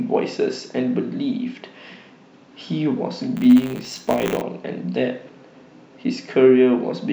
voices and believed he was being spied on and that his career was